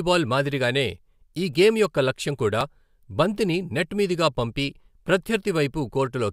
volleyball మాదిరిగానే, ఈ game యొక్క లక్ష్యం కూడా, బంతిని నెట్ మీదుగా పంపి, ప్రత్యర్థి వైపు కోర్టులోకి